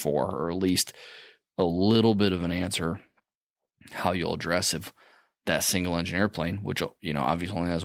for, or at least a little bit of an answer how you'll address if that single engine airplane, which, you know, obviously only has